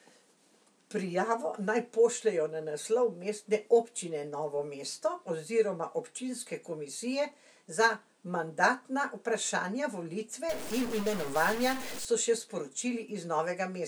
Prijavo naj pošljejo na naslov Mestne občine Novo mesto oziroma občinske komisije za mandatna vprašanja, volitve in imenovanja, so še sporočili iz Novega